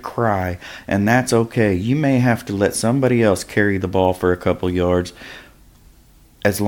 cry, and that's okay. You may have to let somebody else carry the ball for a couple yards. As